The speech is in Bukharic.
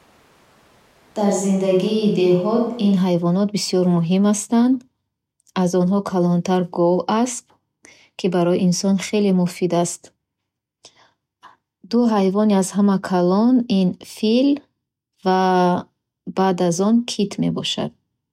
Дар зиндагии деҳот нақши муҳим доранд. Аз онҳо калонтар гов аст, ки барои инсон хеле муфид аст. Ду ҳайвони аз ҳама калон ин аввал фил ва баъд аз он кит мебошад.